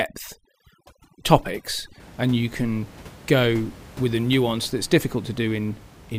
depth topics and you can go with a nuance that's difficult to do in